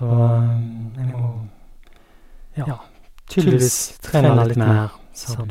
jeg må, ja, tydeligvis trene litt mer, ser det